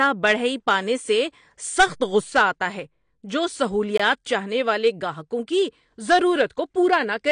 بڑھئی پانے سے سخت غصہ آتا ہے جو سہولیات چاہنے والے گاہکوں کی ضرورت کو پورا نہ